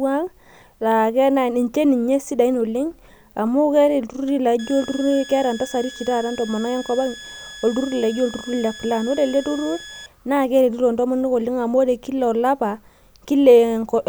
tenkopang', laa niche ninye isidain oleng', amu ore iltururi amu keeta oshi taata intasati enkopang' olturur lepulaan , naa keretito intomonok oleng' amu ore kila